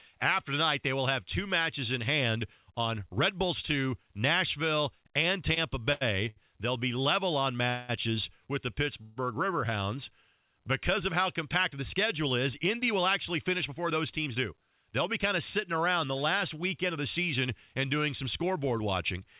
After tonight, they will have two matches in hand on Red Bulls 2, Nashville, and Tampa Bay. They'll be level on matches with the Pittsburgh Riverhounds. Because of how compact the schedule is, Indy will actually finish before those teams do. They'll be kind of sitting around the last weekend of the season and doing some scoreboard watching